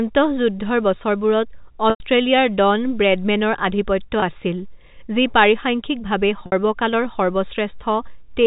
আন্তঃযুদ্ধৰ বছৰবোৰত অষ্ট্ৰেলিয়াৰ ডন ব্ৰেডমেনৰ আধিপত্য আছিল, যি পৰিসাংখ্যিকভাৱে সৰ্বকালৰ সৰ্বশ্ৰেষ্ঠ